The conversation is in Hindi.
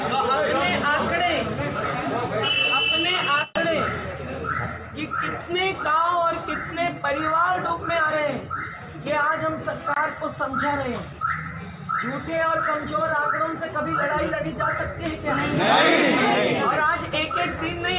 कितने गांव और कितने परिवार डूब में आ रहे हैं ये आज हम सरकार को समझा रहे हैं झूठे और कमजोर आंकड़ों से कभी लड़ाई लड़ी जा सकती है क्या नहीं, नहीं। नहीं। और आज एक एक दिन नहीं